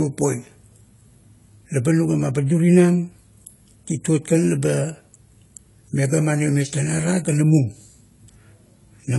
papoi? Laba nugama eba durinang, tituot kan laba megama noime, "tenara ga namung,